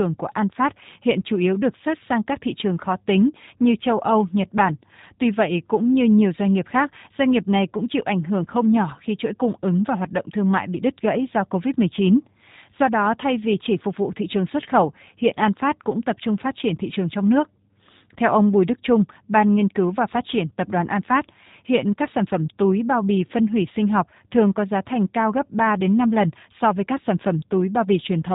của An Phát hiện chủ yếu được xuất sang các thị trường khó tính như châu Âu, Nhật Bản. Tuy vậy, cũng như nhiều doanh nghiệp khác, doanh nghiệp này cũng chịu ảnh hưởng không nhỏ khi chuỗi cung ứng và hoạt động thương mại bị đứt gãy do COVID-19. Do đó, thay vì chỉ phục vụ thị trường xuất khẩu, hiện An Phát cũng tập trung phát triển thị trường trong nước. Theo ông Bùi Đức Trung, Ban Nghiên cứu và Phát triển Tập đoàn An Phát, hiện các sản phẩm túi bao bì phân hủy sinh học thường có giá thành cao gấp 3 đến 5 lần so với các sản phẩm túi bao bì truyền